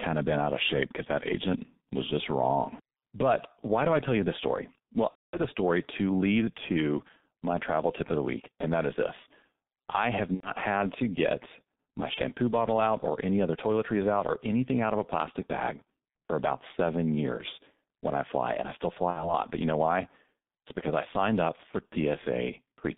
kind of bent out of shape because that agent was just wrong. But why do I tell you this story? Well, the story to lead to my travel tip of the week, and that is this I have not had to get my shampoo bottle out or any other toiletries out or anything out of a plastic bag for about seven years when I fly. And I still fly lot, but you know why? It's because I signed up for TSA pre